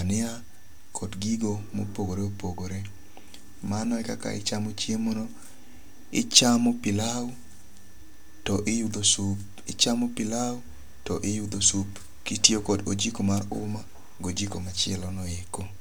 dania kod gigo mopogore opogore. Mano ekaka ichamo chiemo no. Ichamo pilau to iyudho sup. Ichamo pilau to iyudho sup kitiyo kod ojiko mar uma go ojiko machielo no eko.